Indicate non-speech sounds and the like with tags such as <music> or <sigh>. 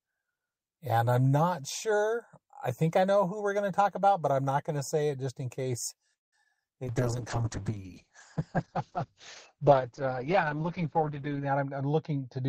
And I'm not sure. I think I know who we're going to talk about, but I'm not going to say it just in case it doesn't come to be. <laughs> but uh, yeah, I'm looking forward to doing that. I'm, I'm looking to do